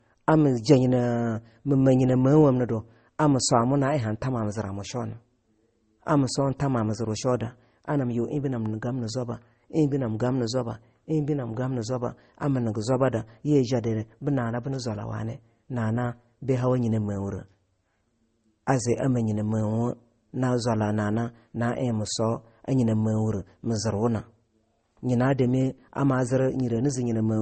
a mii ja nyina mii mahh nyina meah wamnidda a miiswa ma na eing han hamma mii zira mu sheau a mii swaan thamamii zirwu shew de a nam yue enig be nam gamni zwabba eing be nam gamni zwaba a mii niggi zwabba da yii jaddi bii naha bii nii zwala wani nana bii hawa nyina mewure a zii a meah nyina meawuwoh na zwala nana naen mii swah a nyina meawura mii zirwu na nyina dami ama zir yire nii zii nyina